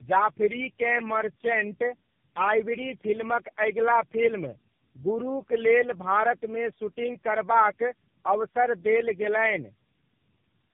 जाफरीकेँ Merchant Ivory फिल्मक अगिला film 'गुरू'क लेल भारतमे शूटिङ्ग करबाक अवसर देल गेलनि।